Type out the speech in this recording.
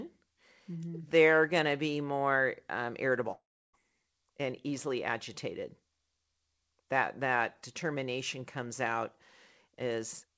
mm-hmm. they're going to be more um, irritable and easily agitated. That that determination comes out is